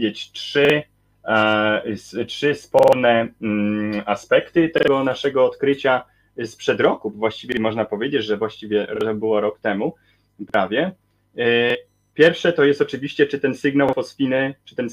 trzy trzy sporne mm, aspekty tego naszego odkrycia sprzed roku, właściwie można powiedzieć, że właściwie było rok temu prawie. E, pierwsze to jest oczywiście, czy ten sygnał fosfiny, czy ten